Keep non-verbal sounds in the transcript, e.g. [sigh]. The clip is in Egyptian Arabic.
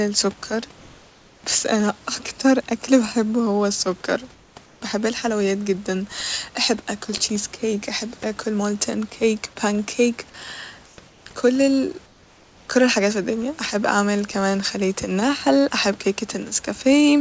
سكر ، بس أنا اكتر أكل بحبه هو السكر ، بحب الحلويات جدا أحب آكل تشيز كيك ، أحب آكل مولتن كيك ، بان كيك ، كل ال [hesitation] كل الحاجات ف الدنيا بحب أعمل كمان خلية النحل أحب كيكة النسكافيه